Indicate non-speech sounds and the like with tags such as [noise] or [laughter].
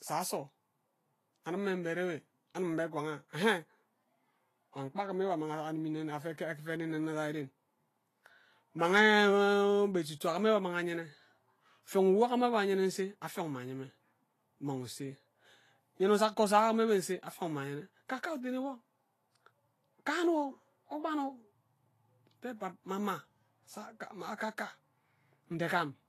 saso anim mme ngbere inwe anim mme ngwang arh wan kpa [hesitation] anim mme nnime ja ke ren mang [hesitation] ugba etutu anyim nwo ayene fiong wo wogor nwo ayeme nse afion mme anye mme umang use yene uzank ghe ozai enwe se nze afiang mme anyene kaka ayo utene wo kanu [hesitation] ogbon ate [hesitation] mama ma akaka nde gem